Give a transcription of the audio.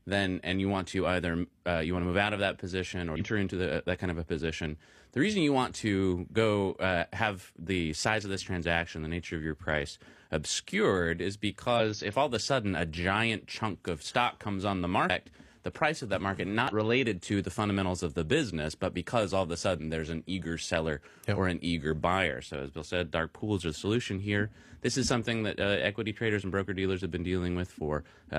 then and you want to either uh, you want to move out of that position or enter into the, that kind of a position the reason you want to go uh, have the size of this transaction the nature of your price obscured is because if all of a sudden a giant chunk of stock comes on the market affect the price of that market not related to the fundamentals of the business, but because all of a sudden there's an eager seller yep. or an eager buyer. So, as Bill said, dark pools are the solution here. This is something that uh, equity traders and broker dealers have been dealing with for